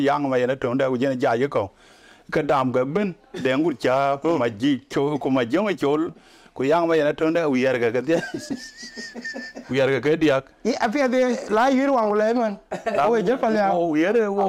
yang mà nó trốn đâu cái giá yêu cầu cái đam cái bên đen của cha của mà gì cho cô mà giống như chôn cô yang mà nó trốn đâu uy cái cái gì uy cái cái dia ý à phía đây lại uy hoàng lại mà ôi chết phải là uy cái